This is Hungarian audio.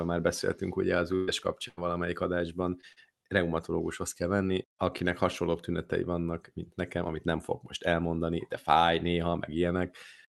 már beszéltünk ugye az ülés kapcsán valamelyik adásban, reumatológushoz kell venni, akinek hasonló tünetei vannak, mint nekem, amit nem fog most elmondani, de fáj néha, meg ilyenek,